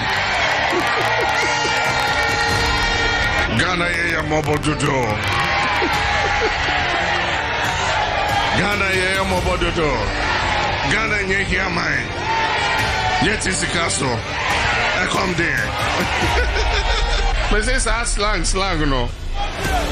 Ghana yeah mobile dodo. Ghana yeah mobile dodo. Ghana ye here mine. Yet is the castle. I come there. mese saa slang slang no